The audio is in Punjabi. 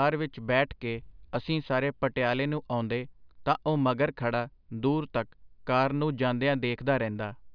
ਕਾਰ ਵਿੱਚ ਬੈਠ ਕੇ ਅਸੀਂ ਸਾਰੇ ਪਟਿਆਲੇ ਨੂੰ ਆਉਂਦੇ ਤਾਂ ਉੁਹ ਮਗਰ ਖੜ੍ਹਾ ਦੂਰ ਤਕ ਕਾਰ ਨੂੰ ਜਾਂਦਿਆਂ ਦੇਖਦਾ ਰਹਿੰਦਾ.